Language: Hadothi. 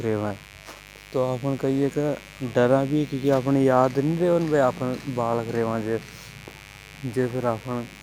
डरा भी हे क्योंकि आपन ये याद नि रेवे आपन बालक रेवा जिसे। फेर आपन